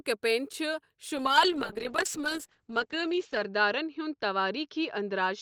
شردكپین چِھ شمال مَغرِبَس مَنٛز مُقٲمی سردارن ہنٛد تواریخی اندراج